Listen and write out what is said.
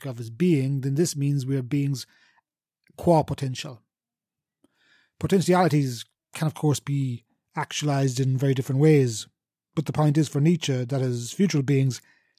of his being, then this means we are beings qua potential. Potentialities can, of course, be actualized in very different ways, but the point is for Nietzsche that as future beings,